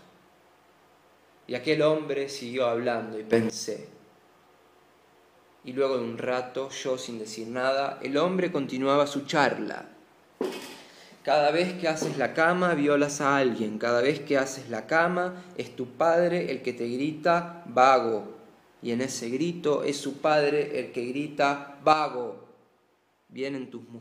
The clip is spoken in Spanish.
Y aquel hombre siguió hablando y pensé. Y luego de un rato, yo sin decir nada, el hombre continuaba su charla. Cada vez que haces la cama, violas a alguien. Cada vez que haces la cama, es tu padre el que te grita, vago, y en ese grito es su padre el que grita, vago, vienen tus